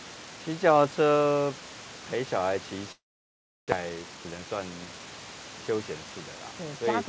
骑脚踏车陪小孩骑一概只能算休闲式的啦。对，家